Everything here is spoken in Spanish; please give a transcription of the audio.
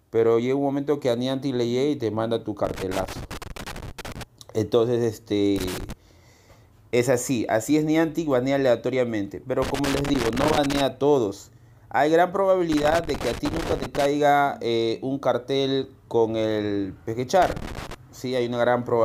pero llega un momento que Anianti le llega y te manda tu cartelazo. Entonces, este es así. Así es Niantic, banea aleatoriamente. Pero como les digo, no banea a todos. Hay gran probabilidad de que a ti nunca te caiga eh, un cartel con el pesquechar. Sí, hay una gran